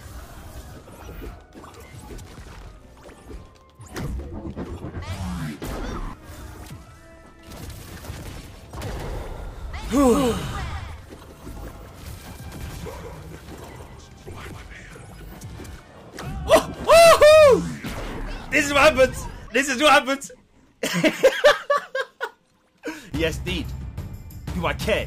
Oh, oh, this is what happens. This is what happens. yes, indeed. Do I care?